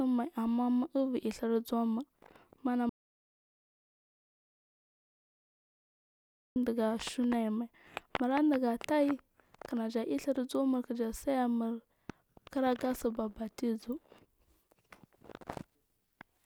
amma ubur dhir uzumur maradga taah n air dhur uzumur kija samul kiraga si babbati uzuu